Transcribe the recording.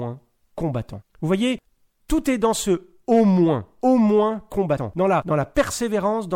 moins combattant. Vous voyez, tout est dans ce au moins, au moins combattant, dans la, dans la persévérance dans